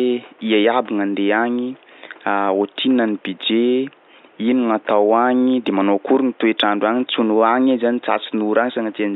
hoe ia iaby gn'andeha agny, ohatrinona ny budget, ino gn'atao agny de manao akory ny toetr'andro agny tsy ho no agny iha zany tratry ny ora agny sagnatria